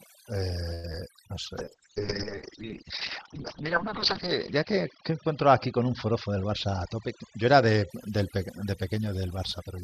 eh, no sé. Eh, y m- mira, una cosa que ya que, que encuentro aquí con un forofo del Barça a tope, yo era de, del pe- de pequeño del Barça, pero